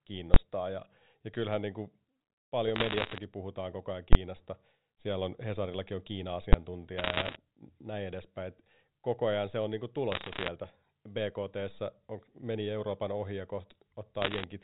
kiinnostaa, ja, ja kyllähän niin kuin paljon mediassakin puhutaan koko ajan Kiinasta, siellä on Hesarillakin on Kiina-asiantuntija ja näin edespäin, että koko ajan se on niin kuin tulossa sieltä, BKT meni Euroopan ohi ja kohta ottaa jenkit